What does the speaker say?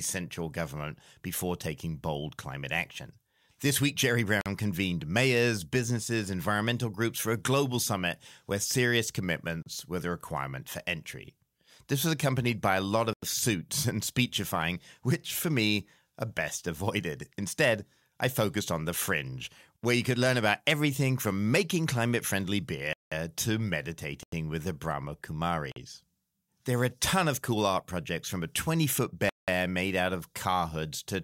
central government before taking bold climate action. This week, Jerry Brown convened mayors, businesses, environmental groups for a global summit where serious commitments were the requirement for entry. This was accompanied by a lot of suits and speechifying, which for me are best avoided. Instead, I focused on the fringe, where you could learn about everything from making climate friendly beer to meditating with the Brahma Kumaris. There are a ton of cool art projects from a 20 foot bear made out of car hoods to